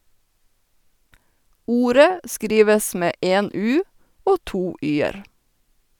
Ordet skrives med én "u" og to "y"-er.